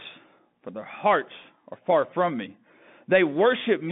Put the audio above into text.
but their hearts are far from me. They worship me